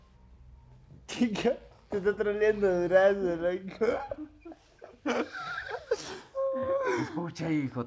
Chica, te está troleando de brazo, loco. Escucha, hijo,